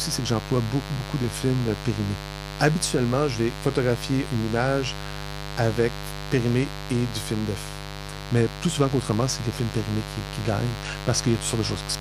c'est que j'emploie beaucoup, beaucoup de films périmés. Habituellement, je vais photographier une image avec périmé et du film d'œuf. Mais plus souvent qu'autrement, c'est les films périmés qui, qui gagnent parce qu'il y a toutes sortes de choses qui se